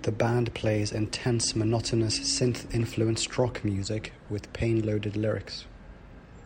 The band plays intense monotonous synth-influenced rock music with painloaded lyrics.